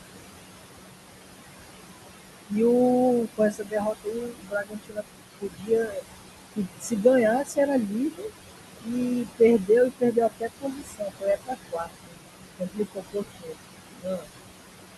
E o, com essa derrota aí, o Bragantino podia, que que se ganhasse era líder e perdeu e perdeu até posição. Foi aí pra quarto, mano. Se complicou um pouquinho. Ah,